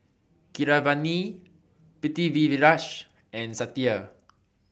Keeravani Pritiviraj and Satya